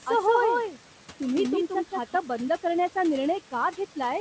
असं होय? तुम्ही तुमचं खातं बंद करण्याचा निर्णय का घेतलाय